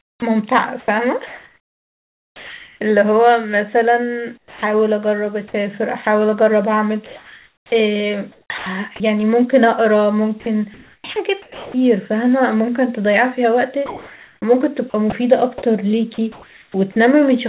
ممتعة فاهمة اللي هو مثلا احاول اجرب اسافر احاول اجرب اعمل إيه، يعني ممكن أقرأ ممكن في حاجات كتير فاهمة ممكن تضيع فيها وقتك وممكن تبقى مفيدة أكتر ليكي وتنمي من